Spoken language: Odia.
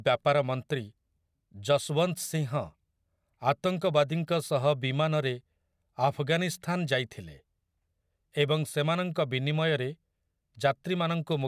ବ୍ୟାପାର ମନ୍ତ୍ରୀ ଯଶୱନ୍ତ ସିଂହ, ଆତଙ୍କବାଦୀଙ୍କ ସହ ବିମାନରେ ଆଫଗାନିସ୍ତାନ ଯାଇଥିଲେ ଏବଂ ସେମାନଙ୍କ ବିନିମୟରେ ଯାତ୍ରୀମାନଙ୍କୁ